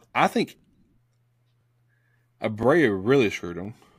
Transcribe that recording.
I think Abreu really screwed him.